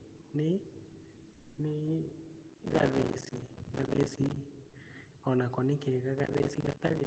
nĩ gatheci, gatheci o nako nĩ kega, gatheci gatarĩ na